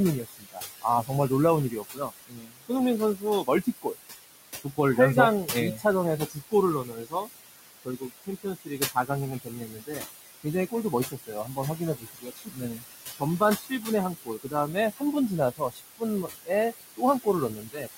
손흥민이었습니다. 아 예. 정말 놀라운 일이었고요. 예. 손흥민 선수 멀티골 두골 8강 예. 2차전에서 두 골을 넣으면서 결국 챔피언스리그 4강행을 견인했는데 굉장히 골도 멋있었어요. 한번 확인해 보시고요. 참, 네. 전반 7분에 한 골, 그 다음에 3분 지나서 10분에 또 한 골을 넣었는데